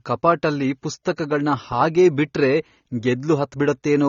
ಕಪಾಟಲ್ಲಿ ಪುಸ್ತಕಗಳ್ನ ಹಾಗೇ ಬಿಟ್ರೆ ಗೆದ್ಲು ಹತ್ಬಿಡತ್ತೇನೋ